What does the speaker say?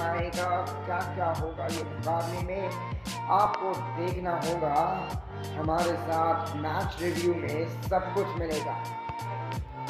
बनाएगा क्या क्या होगा ये मुकाबले में आपको देखना होगा हमारे साथ मैच रिव्यू में सब कुछ मिलेगा